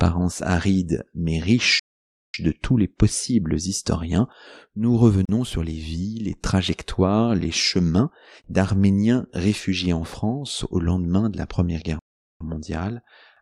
apparence aride mais riche de tous les possibles historiens, nous revenons sur les vies, les trajectoires, les chemins d'Arméniens réfugiés en France au lendemain de la Première Guerre mondiale,